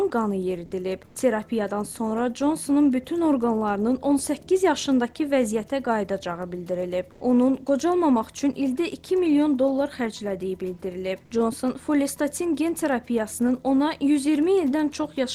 qanı yeridilib. Terapiyadan sonra Johnsonun bütün orqanlarının 18 yaşındakı vəziyyətə qayıdacağı bildirilib. Onun qocalmamaq üçün ildə 2 milyon dollar xərclədiyi bildirilib. Johnson folestatin gen terapiyasının ona 120 ildən çox